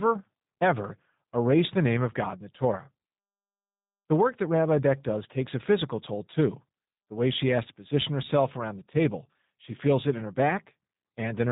never, ever erase the name of God in the Torah. The work that Rabbi Bec does takes a physical toll too. The way she has to position herself around the table, she feels it in her back and in her